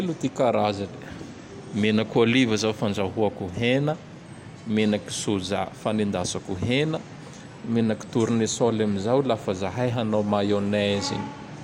telo ty karazany: menaky Oliva zao fandrahoako hena, menaky Soja fanendasako hena menaky tournesol am zao lafa zahay hanao mainaizy igny.